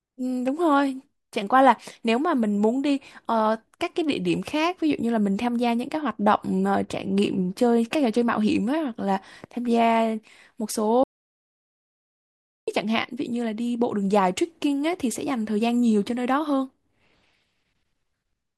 Ừ, đúng rồi. Chẳng qua là nếu mà mình muốn đi ờ, các cái địa điểm khác, ví dụ như là mình tham gia những cái hoạt động ờ, trải nghiệm chơi các trò chơi mạo hiểm á, hoặc là tham gia một số chẳng hạn, ví dụ như là đi bộ đường dài trekking á thì sẽ dành thời gian nhiều cho nơi đó hơn.